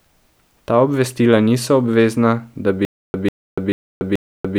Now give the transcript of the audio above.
Ta obvestila niso obvezna, da bi